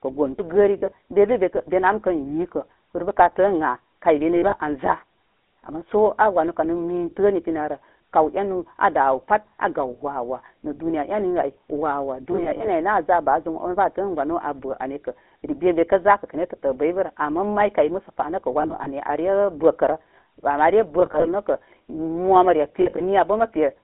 kə gontu gərigə be bə ben am kən yu kə urbə kə tə ən hin kay beni bə an za'. Ama so a' wanə kanə min tə nipi narə kaw enu a da waw pat a gaw wa' wa' nə duniya enun ay wa'wa'. Duniya endu ay an za ba zum an tə ən wanu an bə ani kə be bekə zakə netətə a bəybərə ama may kay məsə pa nəkə wanə ani are bəkərə. Gam are bəkərə nəkə mo mə re pekə niya bə